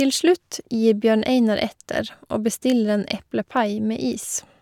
Til slutt gir Bjørn Einar etter og bestiller en eplepai med is.